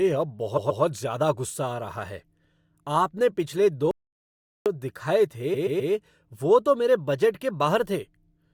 अब बहुत ज़्यादा गुस्सा आ रहा है। आपने पिछले दो जो दिखाए थे, वो तो मेरे बजट के बाहर थे।